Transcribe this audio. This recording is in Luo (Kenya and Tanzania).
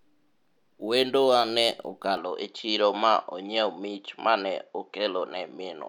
wendo wa ne okalo e chiro ma onyiewo mich mane okelo ne minwa